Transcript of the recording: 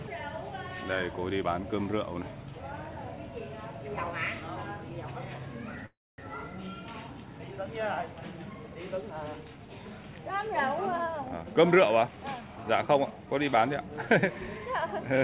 Đây cô đi bán cơm rượu này Cơm rượu ờ. à, Cơm rượu à? Dạ không ạ, có đi bán đi ạ